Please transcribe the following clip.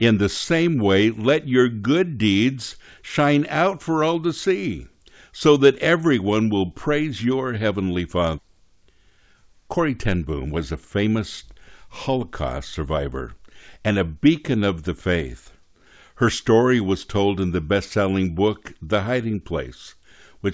In the same way let your good deeds shine out for all to see so that everyone will praise your heavenly Father. Corrie Ten Boom was a famous Holocaust survivor and a beacon of the faith. Her story was told in the best selling book, The Hiding Place, which